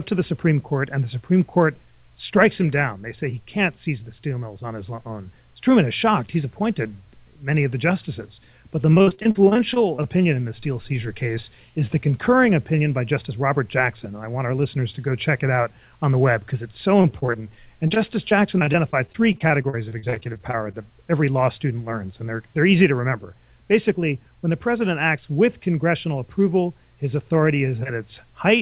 to the Supreme Court, and the Supreme Court strikes him down. They say he can't seize the steel mills on his own. Truman is shocked. He's appointed many of the justices. But the most influential opinion in the steel seizure case is the concurring opinion by Justice Robert Jackson. And I want our listeners to go check it out on the web because it's so important and Justice Jackson identified three categories of executive power that every law student learns, and they're, they're easy to remember. Basically, when the president acts with congressional approval, his authority is at its height.